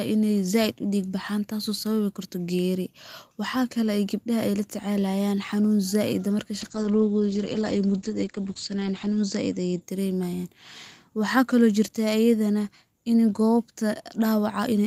iney zaid u dhiig baxaan taas oo keeni karto geeri . Wxa kale ay gabdhaha la tacallayaan xanuun zaaid ah marka shaqada lagu gudo jiro ilaa ay ka bogsanayaan xanuun zaid ah ayey daremayaan. Waxa kale oo jirto ayadanain goobta dhawaca ini